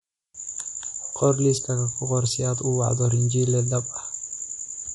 qor liiskayga ku qor si aad u wacdo rinjiile dhab ah